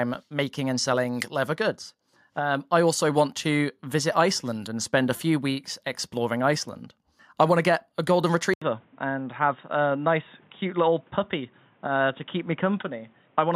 I'm making and selling leather goods. Um, I also want to visit Iceland and spend a few weeks exploring Iceland. I want to get a golden retriever and have a nice, cute little puppy uh, to keep me company. I want